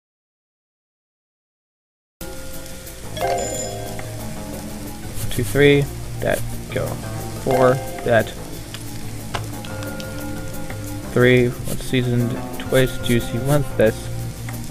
Two, three, that, go. Four, that, three, once seasoned, twice juicy, once this.